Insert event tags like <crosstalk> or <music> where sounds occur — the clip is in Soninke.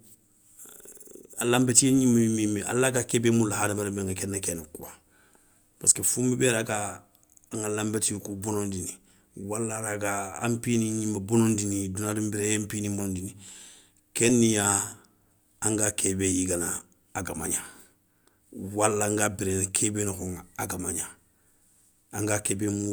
<hesitation> alan bétiyé gnimé yimé yimé ala ga kébé moula hadama remme ŋa kéni ké nokhou wa. paski founbé bé raga a ŋala nbétiyou kou bonondini, wala raga an pini gnimé bonondini, douna dou nbiréyé npini nbonondini ké ni ya anga kébé yigana aga magna wala nga biréné kébé nokhoŋa a ga magna. Anga ké bé mourounou